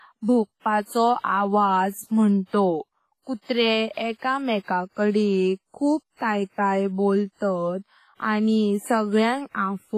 भोकपाचो आवाज मंतोव । कुत्रे एका मेकांडे खूप काही बोलतात आनी सगळ्यांग